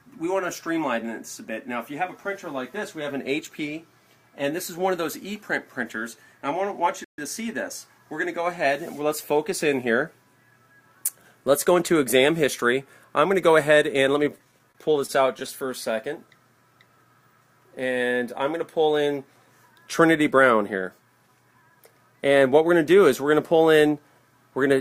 we want to streamline this a bit. Now, if you have a printer like this, we have an HP and this is one of those e-print printers. And I want, want you to see this. We're going to go ahead and well, let's focus in here. Let's go into exam history. I'm going to go ahead and let me pull this out just for a second. And I'm going to pull in Trinity Brown here. And what we're going to do is we're going to pull in, we're going